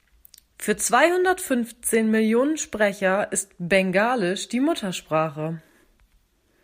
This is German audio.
Für zweihundertfünfzehn Millionen Sprecher ist Bengalisch die Muttersprache.